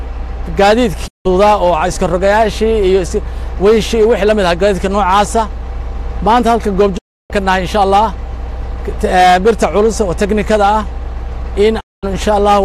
gaadiidkii fududaa oo iska rogayaashii iyo weyshii iyo wixii la mid ahaa gaadiidka noocaasa maanta halka goobjoog ka nahay insha allah birta culus oo teknikada ah in insha allahu